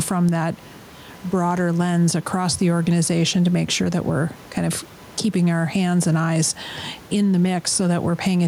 from that broader lens across the organization to make sure that we're kind of keeping our hands and eyes in the mix so that we're paying